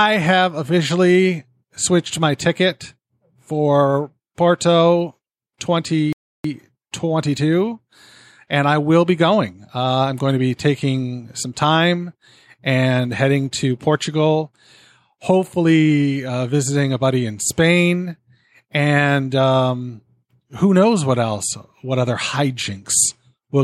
have officially switched my ticket for Porto 2022, and I will be going. Uh, I'm going to be taking some time and heading to Portugal hopefully uh, visiting a buddy in Spain, and um, who knows what else, what other hijinks we'll